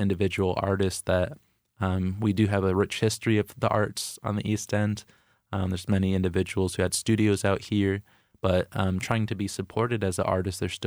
individual artist that um, we do have a rich history of the arts on the East End. Um, there's many individuals who had studios out here, but um, trying to be supported as an artist, there's still